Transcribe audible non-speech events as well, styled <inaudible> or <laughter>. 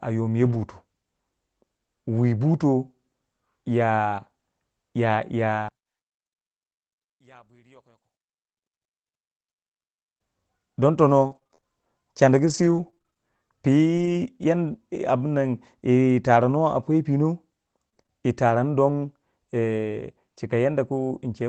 a yominyo buto wu yi buto ya ya ya ya bwuri yoko yoko, don tono chandugu sei piyi yan abunnan <hesitation> tara nuwai a poyo pinon <hesitation> taran don <hesitation> chika yadda ku <hesitation> chegu